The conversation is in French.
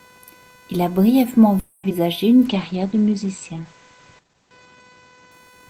Il a brièvement envisagé une carrière de musicien.